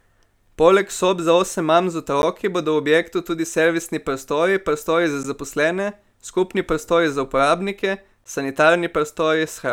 Poleg sob za osem mam z otroki bodo v objektu tudi servisni prostori, prostori za zaposlene, skupni prostori za uporabnike, sanitarni prostori,